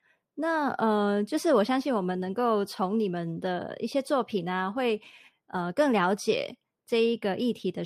那呃，就是我相信我们能够从你们的一些作品啊，会呃更了解这一个议题的